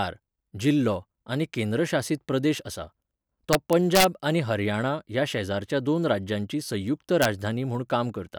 जिल्लो आनी केंद्रशासीत प्रदेश आसा. तो पंजाब आनी हरियाणा ह्या शेजारच्या दोन राज्यांची संयुक्त राजधानी म्हूण काम करता.